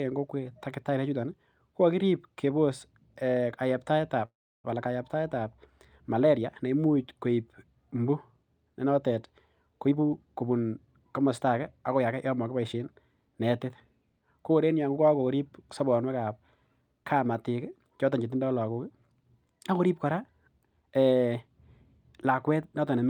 en kokwet kokarib kebos kayaaptaetab malaria neimuch koib imbu nenotet koibu kobun komesto age akoi age yomokiboisien neit kokor en yu ko kor kokirib sobon wekab kamatik choton chetindo lakok akorib kora lakuet noto